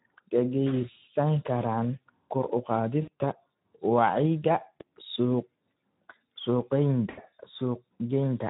ka geysan karaan kor u qaadista wacyiga suuqgeynta.